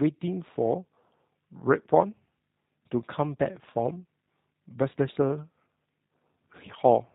waiting for Raekwon to come back from Bethesda Hall